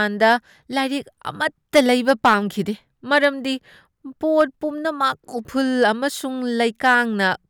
ꯗꯨꯀꯥꯟꯗ ꯂꯥꯏꯔꯤꯛ ꯑꯃꯠꯇ ꯂꯩꯕ ꯄꯥꯝꯈꯤꯗꯦ ꯃꯔꯝꯗꯤ ꯄꯣꯠ ꯄꯨꯝꯅꯃꯛ ꯎꯐꯨꯜ ꯑꯃꯁꯨꯡ ꯂꯩꯀꯥꯡꯅ